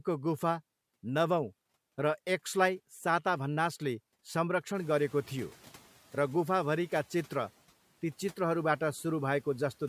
गुफा नवौँ र एक्सलाई साताभन्नासले संरक्षण गरेको थियो र गुफाभरिका चित्र ती चित्रहरूबाट सुरु भएको जस्तो